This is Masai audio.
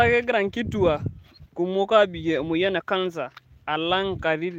kegira nkitua kumok aabikie emoyian e kansa alang' nkatitin